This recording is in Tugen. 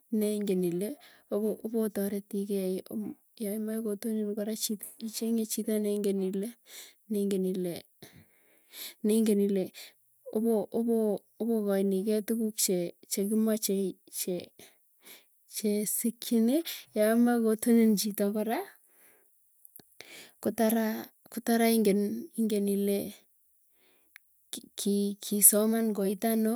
nengen ile opo opotaretikei yaimae kotunin kora chito icheng'e chito neingen ile, neingen ile neingen ile opo opo opo kainikei tuguuk che chekimachei che chesikchini. Yamae kotunin chito kora kotara kotara inge ingen ile, ki kii soman koit anoo.